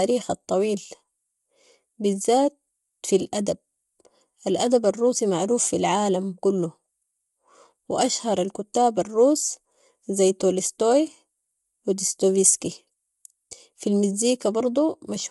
تاريخها الطويل، بالذات في الادب. ال ادب الروسي معروف في العالم كلو و اشهر الكتاب الروس، زي تولستوي و دوستويفسكي، في المزيكا برضو